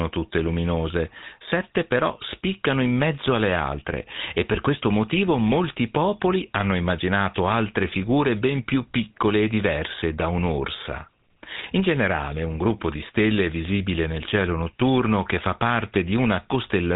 tutte luminose, sette però spiccano in mezzo alle altre e per questo motivo molti popoli hanno immaginato altre figure ben più piccole e diverse da un'orsa. In generale, un gruppo di stelle visibile nel cielo notturno che fa parte di una